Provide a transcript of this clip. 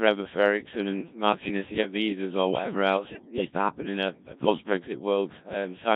forever for Eriksen and Martinez to get visas or whatever else it needs to happen in a, a post Brexit world, um, signing